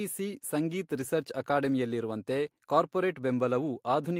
ITC Sangeet research ಅಕಾಡೆಮಿಯಲ್ಲಿರುವಂತೆ corporate ಬೆಂಬಲವೂ ಆಧುನಿಕ